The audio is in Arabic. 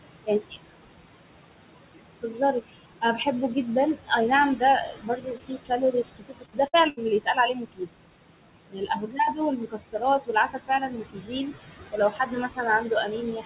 يعني بتهزري أنا بحبه جدا أي نعم ده برضو فيه كالوريز كتير بس ده فعلا اللي يتقال عليه مفيد يعني الأفوكادو والمكسرات والعسل فعلا مفيدين ولو حد مثلا عنده أنيميا حد